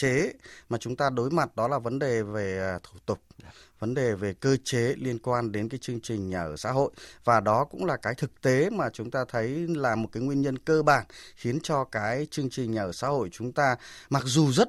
chế mà chúng ta đối mặt đó là vấn đề về à, thủ tục, vấn đề về cơ chế liên quan đến cái chương trình nhà ở xã hội và đó cũng là cái thực tế mà chúng ta thấy là một cái nguyên nhân cơ bản khiến cho cái chương trình nhà ở xã hội chúng ta mặc dù rất